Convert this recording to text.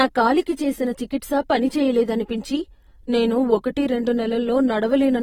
కాలికి చేసిన చికిత్స పనిచేయలేదనిపించి, నేను ఒకటి రెండు నెలల్లో నడవలేనని